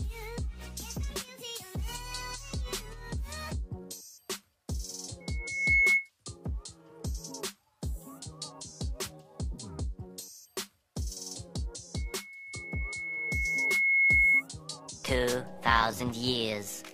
2,000 years